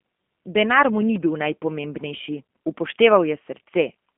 Denar mu ni bil najpomembnejši, upošteval je srce.